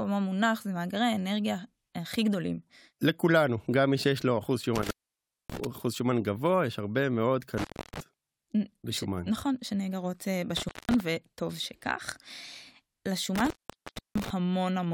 במקומו מונח, זה מאגרי האנרגיה הכי גדולים. לכולנו, גם מי שיש לו אחוז שומן אחוז שומן גבוה, יש הרבה מאוד קלוריות בשומן. ש- נכון, שנאגרות אה, וטוב שכך. לשומן המון